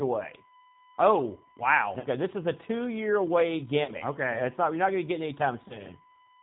away. Oh, wow. Okay, this is a two-year away gimmick. Okay. It's not, you're not going to get it anytime soon.